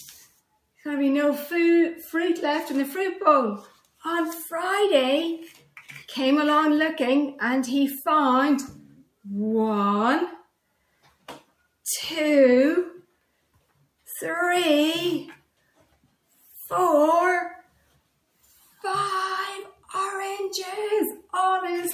There's gonna be no food, fruit left in the fruit bowl. On Friday, came along looking and he found one, two, three, four, five oranges all in his